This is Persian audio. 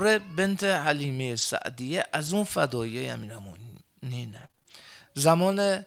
بنت حلیمه سعدیه از اون فدایی امیرالمومنینه زمان